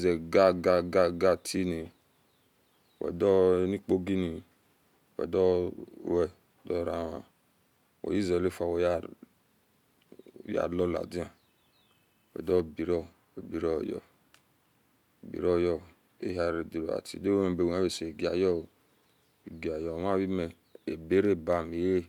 gaga ga ga tie wedue anikugini wediowe wediorava ovezelifua yelolidina wediobiro biroyo biroyo ahiare re diogatie duwomi buun eehiaseye gayo gayo omaremi eberaba mie.